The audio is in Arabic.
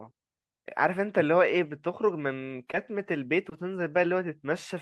عارف انت اللي هو ايه بتخرج من كتمة البيت وتنزل بقى اللي هو تتمشى في